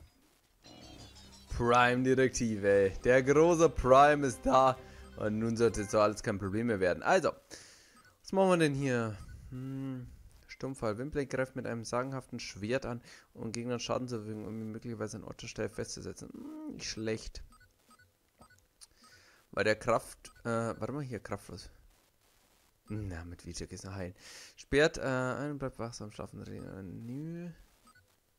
prime Direktive. ey. Der große Prime ist da. Und nun sollte so alles kein Problem mehr werden. Also, was machen wir denn hier? Hm, Stummfall. Wimpley greift mit einem sagenhaften Schwert an, um Gegnern Schaden zu wirken, um ihn möglicherweise an Ort der Stelle festzusetzen. Hm, nicht schlecht. Weil der Kraft, äh, warte mal hier, kraftlos. Na, mit Vitek ist er heilen. Sperrt äh, einen, bleibt wachsam, schlafen, reden, nö.